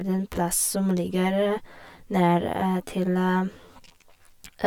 den plass som ligger nær til